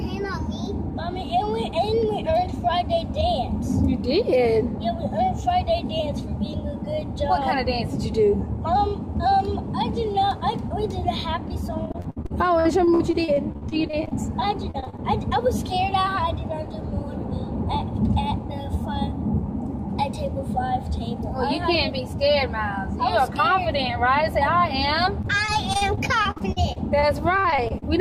hand on me. Mommy, and we and we earned Friday dance. You did? Yeah, we earned Friday dance for being a good job. What kind of dance did you do? Um, um, I did not. I we did a happy song. Oh, and show me what you did. Do you dance? I did not. I, I was scared out. I did not do one at at the fun at table five table. Well, I you can't be scared, Miles. You are scared. confident, right? Say I am. I that's right. We